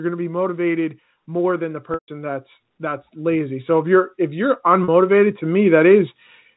going to be motivated more than the person that's that's lazy. So if you're if you're unmotivated, to me, that is